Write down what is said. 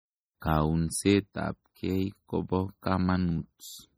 Kaunset apkei kopo kamonut.